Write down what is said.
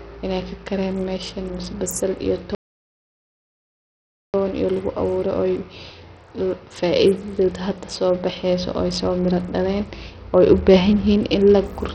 inay ka kareen meshan basaal iyo toon lagu abuuro oo faa ididhoot hada soo baxeyso oo so mira daleen oo ubahanyihiin in lagurto